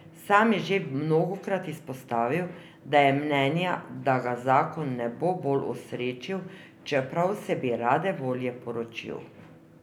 Sam je že mnogokrat izpostavil, da je mnenja, da ga zakon ne bo bolj osrečil, čeprav se bi rade volje poročil.